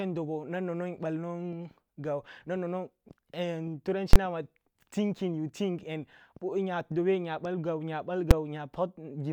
dobo nan nono nъall nan nono nъoll turanchi nama thinkin, you think nya dobe nya ъall gau nya